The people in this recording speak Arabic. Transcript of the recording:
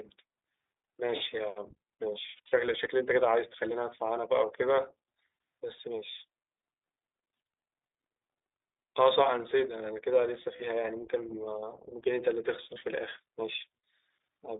إمتى ماشي يا عم ماشي شكل شكل أنت كده عايز تخليني أدفع أنا بقى وكده بس ماشي اه صح انا نسيت ده. انا كده لسه فيها يعني ممكن آه، ممكن انت اللي تخسر في الاخر ماشي